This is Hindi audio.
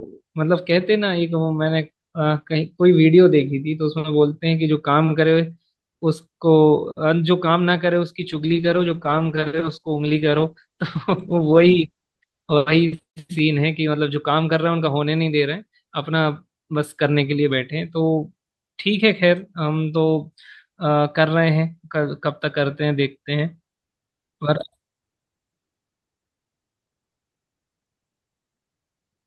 मतलब कहते ना एक वो मैंने अ, कहीं कोई वीडियो देखी थी तो उसमें बोलते हैं कि जो काम करे उसको अ, जो काम ना करे उसकी चुगली करो जो काम करे उसको उंगली करो तो वही वही सीन है कि मतलब जो काम कर रहे हैं उनका होने नहीं दे रहे हैं अपना बस करने के लिए बैठे हैं तो ठीक है खैर हम तो अ, कर रहे हैं कब कब तक करते हैं देखते हैं पर